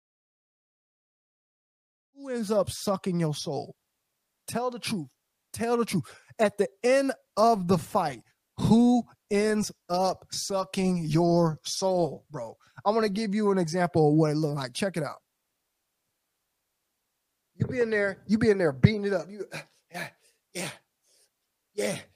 at the end of the fight, who ends up sucking your soul? Tell the truth. Tell the truth. At the end of the fight, who ends up sucking your soul, bro? I want to give you an example of what it looked like. Check it out. You be in there, you be in there beating it up. You yeah, yeah, yeah,